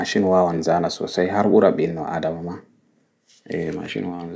machine wawan zana sosai har ɓura ɓi aɗama ma